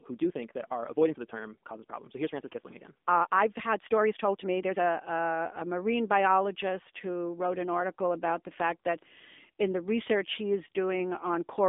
who do think that our avoidance of the term causes problems. So here's Frances Kissling again. Uh, I've had stories told to me. There's a, a, a, marine biologist who wrote an article about the fact that in the research he is doing on coral